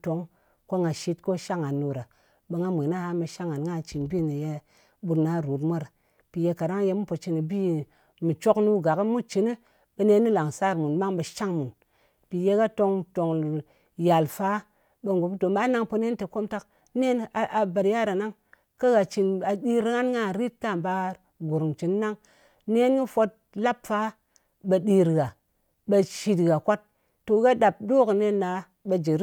tong, ko nga shɨt, ko shang ngan ɗo ɗa. Ɓa nga mwen aha ɓe shang nga, kwà cɨn bɨ ne ye ɓut na rot mwa ɗɨ. Mpi ye kadang ye mu po cɨn kɨ bi mɨ cok nu gakɨ, ku cɨn nɨ ɓe nen kɨ lang sar mùn ɓang ɓe shang mùn. Mpì ye gha tong tòng yal fa, ɓe ngò butom, ɓa nang po nen te, komtak, nen ne, a bèt yɨaran nang kɨ gha cɨn, gha ɗiran, kà rit kà bar gurm ncɨn ɗang. Nen kɨ fwot lap fa ɓe ɗìr nghà. Ɓe shit gha kwat. To gha ɗap ɗo kɨ nen ɗa ɓe jɨ